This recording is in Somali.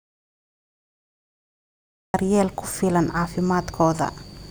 daryeel ku filan caafimaadkooda?